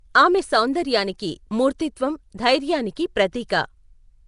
ఆమె సౌందర్యానికి మూర్తిత్వం, ధైర్యానికి ప్రతీక.